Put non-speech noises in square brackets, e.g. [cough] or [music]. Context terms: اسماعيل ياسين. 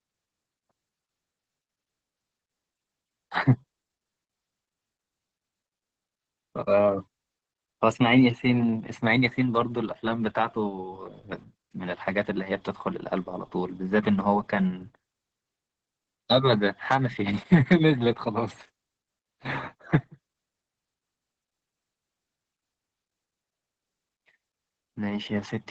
آه هو اسماعيل ياسين اسماعيل ياسين برضو الافلام بتاعته آه، من الحاجات اللي هي بتدخل القلب على طول بالذات ان هو كان ابدا حنفي [laughs] نزلت خلاص ماشي يا ستي